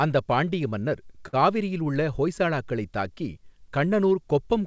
அந்த பாண்டிய மன்னர் காவிரியில் உள்ள ஹோய்ஸலாக்களைத் தாக்கி கண்ணனூர் கொப்பம்